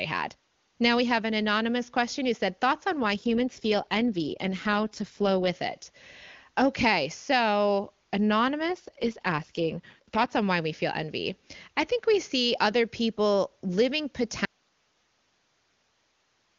I had. Now we have an anonymous question who said thoughts on why humans feel envy and how to flow with it. Okay, so Anonymous is asking thoughts on why we feel envy. I think we see other people living potentials So